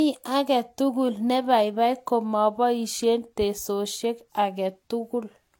aketukul nebaibai komaboishe teksosiet ake tukul